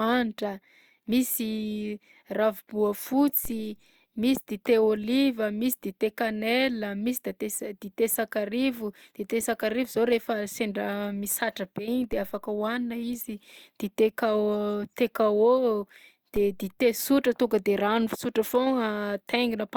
veromanitra misy ravimboafotsy, misy dite ôliva, misy dite cannelle, misy date sa- dite sakarivo, dite sakarivo zao rehefa sendra misatra be igny de afaka hohanina izy, dite ca- thé-cao, de dite sotra tonga de rano fisotra foagna ataingina